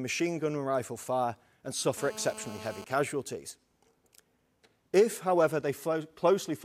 machine gun and rifle fire and suffer exceptionally heavy casualties. If, however, they closely